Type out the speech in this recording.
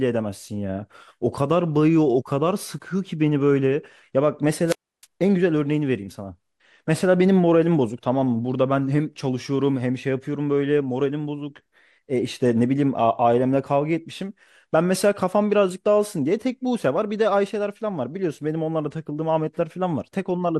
edemezsin ya. O kadar bayıyor, o kadar sıkıyor ki beni böyle. Ya bak mesela en güzel örneğini vereyim sana. Mesela benim moralim bozuk tamam mı? Burada ben hem çalışıyorum hem şey yapıyorum böyle moralim bozuk. E işte ne bileyim a- ailemle kavga etmişim. Ben mesela kafam birazcık dağılsın diye tek Buse var bir de Ayşeler falan var. Biliyorsun benim onlarla takıldığım Ahmetler falan var. Tek onlarla